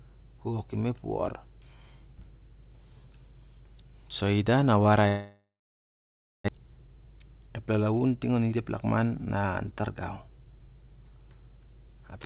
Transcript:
woki ma ep wor. So ida na warai ep lalaun ting oni da ep lakman na on tar gau